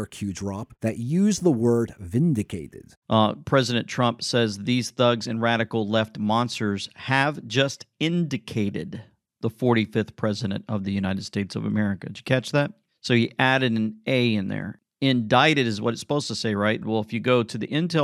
Q drop that used the word vindicated. Uh, President Trump says these thugs and radical left monsters have just indicated the 45th president of the United States of America. Did you catch that? So he added an A in there indicted is what it's supposed to say, right? Well, if you go to the Intel